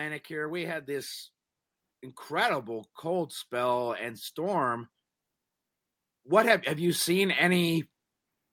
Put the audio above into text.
Atlantic here, we had this incredible cold spell and storm. What have have you seen any